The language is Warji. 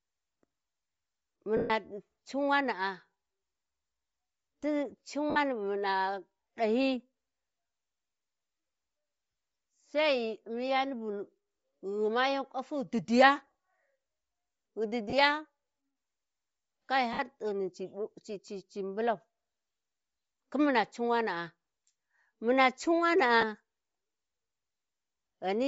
muna cinwana'a, ti cinwani bu muna ɗahyi, sai ghi ghi um'i yani bu ghu ghumayan ƙwafu ghi didiya, ghi didiya kai har t'ighunan ci ɓu ci mbulau, khin muna cinwana'a, muna cin wanaa ghani